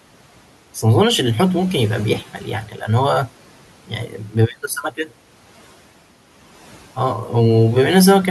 بس ما اظنش ان الحوت ممكن يبقى بيحمل يعني لان هو يعني بما ان السمك كده اه وبما ان السمك